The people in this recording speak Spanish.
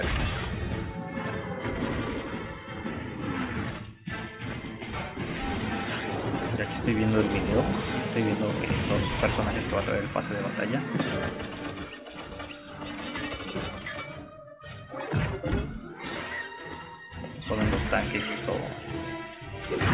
Ya que estoy viendo el video estoy viendo los personajes que va a traer el pase de batalla. Ponen los tanques y todo.